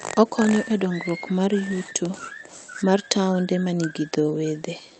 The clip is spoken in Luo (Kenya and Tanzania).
Okonyo e dongruok mar yuto mar taonde ma nigi dho wedhe.